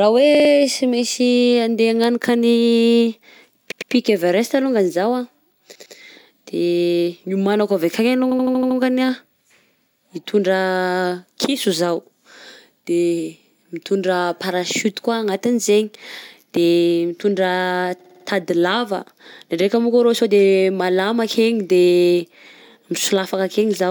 hoe sy mainsy ande agnanika ny pic Everest longany zaho a, de ny hiomaniko avy akeny longany a, hitondra kiso zaho, de mitondra parachte koa agnatin'zegny, de mitondra tady lava ndraindraiky alo arô sode malama akegny de solafaka akegny zaho.